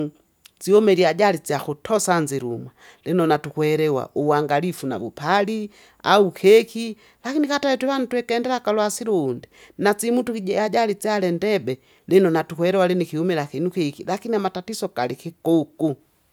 siume iliajari syakutosa nzirumwa, lino natukwerewa uwangalifu navupali, au keki. Lakini katali twivanu twikendera akalwasilunde, nasimutu kujie ajari tsyale ndebe, lino natukwelewa lini ikyumila kinu kiki, lakini amatatiso galikikuku.